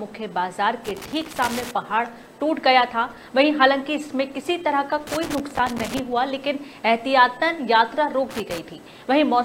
मुख्य बाजार के ठीक सामने पहाड़ टूट गया था वहीं हालांकि इसमें किसी तरह का कोई नुकसान नहीं हुआ लेकिन एहतियातन यात्रा रोक दी गई थी वहीं मौसम